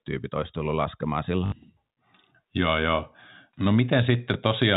ykköstyypit olisi tullut laskemaan silloin. Joo, joo. No miten sitten tosiaan,